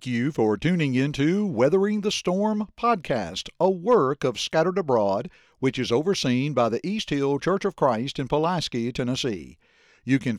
you for tuning into Weathering the Storm podcast, a work of Scattered Abroad, which is overseen by the East Hill Church of Christ in Pulaski, Tennessee. You can